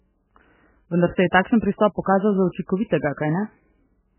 Vendar se je takšen pristop pokazal za učinkovitega, kajne?